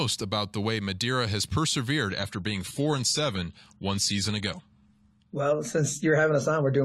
about the way Madeira has persevered after being four and seven one season ago. Well, since you're having us on, we're doing